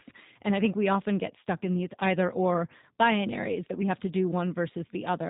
And I think we often get stuck in these either or binaries that we have to do one versus the other.